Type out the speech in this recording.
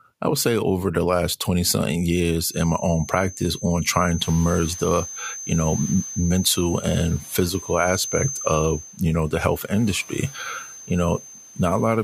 I would say over the last 20 something years in my own practice on trying to merge the, you know, mental and physical aspect of, you know, the health industry. You know, not a lot of